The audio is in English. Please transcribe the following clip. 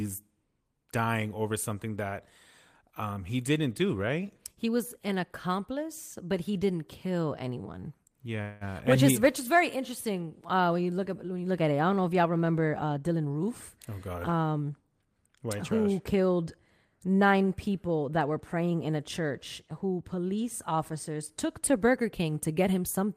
he's dying over something that um, he didn't do, right? He was an accomplice, but he didn't kill anyone. Yeah, which he, is which is very interesting uh, when you look at when you look at it. I don't know if y'all remember uh, Dylann Roof. Oh God. Um, who killed nine people that were praying in a church? Who police officers took to Burger King to get him something